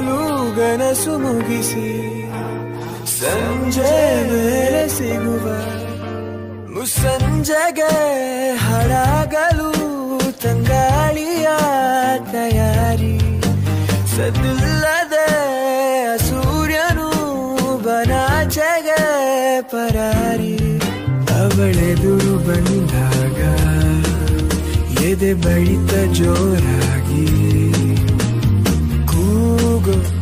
ಗನಸು ಮುಗಿಸಿ ಸಂಜೆ ಮೇಲೆ ಸಿಗುವ ಮುಸಂಜೆಗೆ ಹಡಗಲು ತಂಗಾಳಿಯ ತಯಾರಿ ಸದಿಲ್ಲದೆ ಸೂರ್ಯನು ಬನಾಚೆಗೆ ಪರಾರಿ ಅವಳೆದುರು ಬಂದಾಗ ಎದೆ ಬಳಿತ ಜೋರಾಗಿ ಕೂಗು